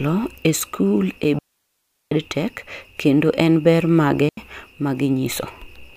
ee skul e edtech kendo en ber mage maginyiso?